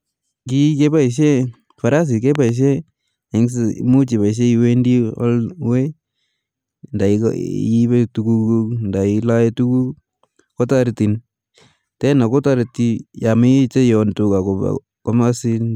farasi kepaishe muj ipaishe iwendi wei nda iipe tukuk nda ilae tukuk kuk tena kotoroti yo imeche iyon tuka kopa komosin